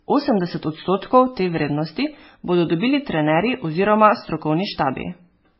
Osemdeset odstotkov te vrednosti bodo dobili trenerji oziroma strokovni štabi.